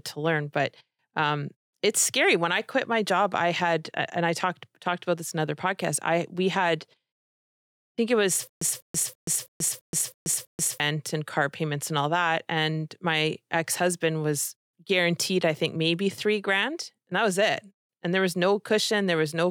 to learn. But um, it's scary. When I quit my job, I had, and I talked talked about this in another podcast. I we had, I think it was rent and car payments and all that. And my ex husband was guaranteed, I think maybe three grand, and that was it. And there was no cushion, there was no